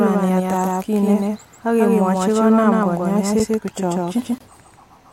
lubaniat tab kinet ,agemwochi konam konyoiset kochokyi.